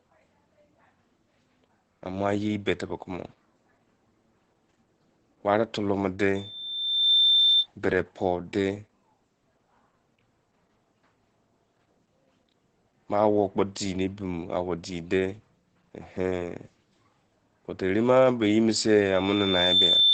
ware folo mor deh bi-de poi-deh akpo di eni ehi